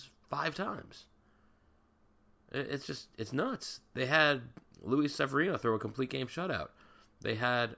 five times. It's just, it's nuts. They had Luis Severino throw a complete game shutout. They had